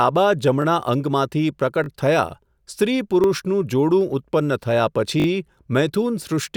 ડાબા જમણા અંગમાંથી, પ્રકટ થયા, સ્ત્રી પુરૂષનું જોડું ઉત્પન્ન થયા પછી, મૈથુન સૃષ્ટિનો,